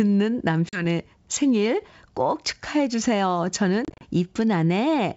듣는 남편의 생일 꼭 축하해 주세요. 저는 이쁜 아내